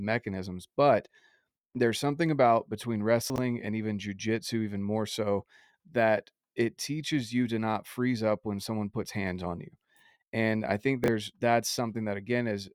mechanisms. But there's something about between wrestling and even jujitsu, even more so, that it teaches you to not freeze up when someone puts hands on you. And I think there's that's something that again is